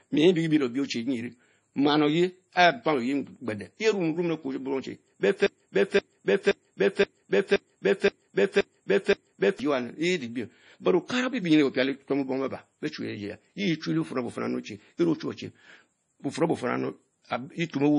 me bekibi le obio chi nyiree muas ore orelh yeh nimie chie beh feh jive, jie eie biens but okara obiber nyin ech op piale Otuome bom eba otshue tenya, yievie Cebufum ebu fing eme ochure chie bufun ebuyfing tie otuom eme